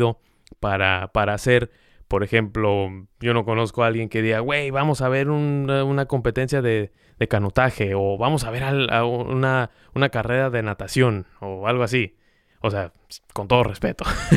para, para hacer. Por ejemplo, yo no conozco a alguien que diga, güey, vamos a ver una competencia de, canotaje o vamos a ver una, una carrera de natación o algo así. O sea, con todo respeto,